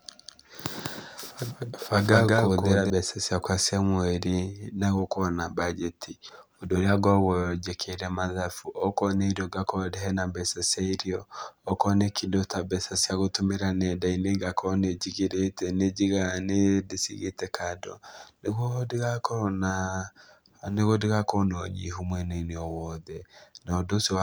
Bangaga kũhũthĩra mbeca ciakwa cia mweri na gũkorwo na mbajeti, ũndũ ũrĩa ngoragwo njĩkĩire mathabu. O korwo nĩ irio ngakorwo hena mbeca cia irio, o korwo nĩ kĩndũ ta mbeca cia gũtũmĩra neenda-inĩ ngakorwo nĩnjigĩrĩte nĩnjigaa nĩĩ ndĩciigĩĩte kando, nĩgũo ndigakorwo naa nĩgũo ndigakorwo na ũnyihu mwenainĩ o wothe. Na ũndũ ũcio wa